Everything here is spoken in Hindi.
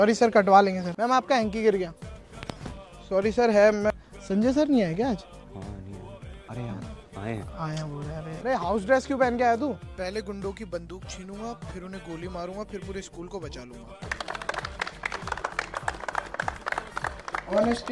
सॉरी सर कटवा लेंगे सर मैम आपका एंकी गिर गया सॉरी सर है मैं संजय सर नहीं आए क्या आज हाँ नहीं अरे यार आए हैं आए हैं बोल रहे अरे हाउस ड्रेस क्यों पहन के आया तू पहले गुंडों की बंदूक छीनूंगा फिर उन्हें गोली मारूंगा फिर पूरे स्कूल को बचा लूंगा ऑनेस्टी